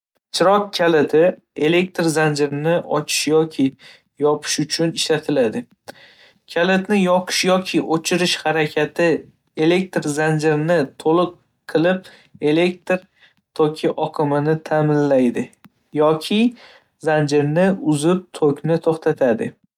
Chiroq kaliti elektr zanjirini ochish yoki yopish uchun ishlatiladi. Kalitni yoqish yoki o‘chirish harakati elektr zanjirini to‘liq qilib, elektr toki oqimini ta’minlaydi yoki zanjirni uzib, tokni to‘xtatadi.